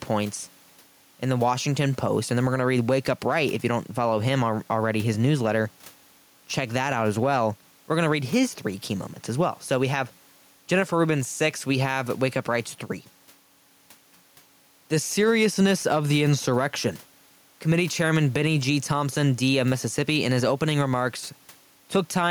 points in the Washington Post, and then we're going to read Wake Up Right. If you don't follow him already, his newsletter, check that out as well. We're going to read his three key moments as well. So we have Jennifer Rubin's six, we have Wake Up Right's three. The seriousness of the insurrection. Committee Chairman Bennie G. Thompson, D. of Mississippi, in his opening remarks, took time